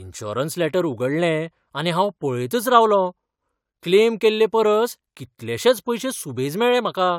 Insurance letter उगडलें आनी हांव पळयतच रावलों. क्लेम केल्लेपरस कितलशेच पयशे सुबेज मेळ्ळे म्हाका.